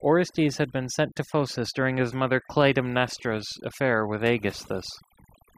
Orestes had been sent to Phocis during his mother Clytemnestra's affair with Aegisthus.